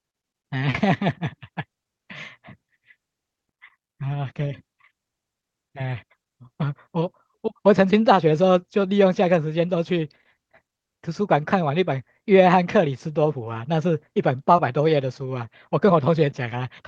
哎 ，OK。哎，啊啊我我我曾经大学的时候就利用下课时间都去图书馆看完一本《约翰克里斯多普》啊，那是一本八百多页的书啊。我跟我同学讲啊，